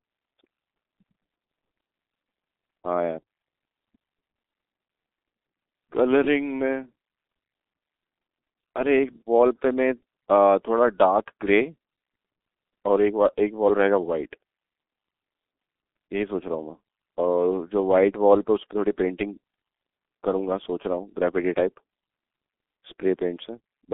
हाँ यार कलरिंग में अरे एक वॉल पे मैं आ, थोड़ा डार्क ग्रे और एक वा, एक वॉल रहेगा वाइट यही सोच रहा हूँ मैं और जो वाइट वॉल पे उस पर थोड़ी पेंटिंग करूंगा सोच रहा हूँ ग्रेफिटी टाइप स्प्रे पेंट से